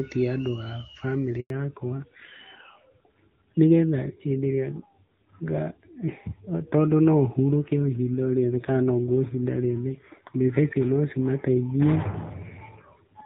andũ a bamĩrĩ yakwa nĩgetha hĩndĩ ĩrĩa nga, tondũ no ũhurũke ihinda o rĩothe ka no ngue ihinda rĩothe na mbeca icio no cimateithie